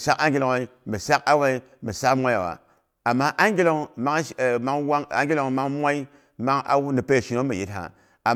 sak angilonghe, mi sak auwe, mi sak moiyiwa ama angilong mang moi mang auwu ni peishinun, miyitha. Amma